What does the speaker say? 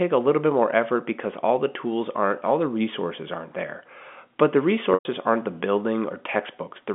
take a little bit more effort because all the tools aren't, all the resources aren't there. But the resources aren't the building or textbooks, the